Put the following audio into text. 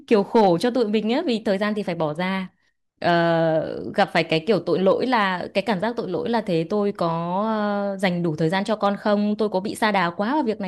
kiểu khổ cho tụi mình á vì thời gian thì phải bỏ ra Ờ, gặp phải cái kiểu tội lỗi là cái cảm giác tội lỗi là thế tôi có ờ, dành đủ thời gian cho con không tôi có bị sa đà quá vào việc này